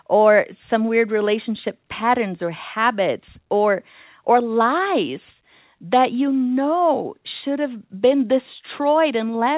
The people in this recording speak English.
or some weird relationship patterns or habits or or lies that you know should have been destroyed and left